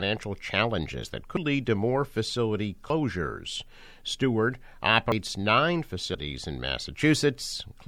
financial challenges that could lead to more facility closures. Steward operates nine facilities in Massachusetts,